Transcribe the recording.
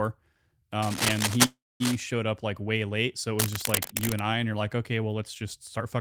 Um, and he showed up like way late. So it was just like you and I, and you're like, okay, well, let's just start